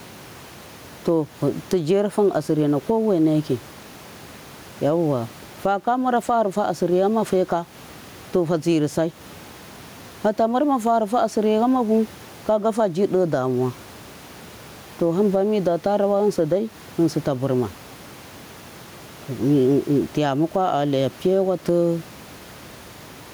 To tuji rufin asiri nakoweneki yauwa faka mara fa rufa asiri yamafeka to ta tsirisa fatamarma fa rufa asiri yamahu kaga faji de damuwa to hamba midata rawa ghinsi dai ghinsi ta burma mitiya muku a lapiya watu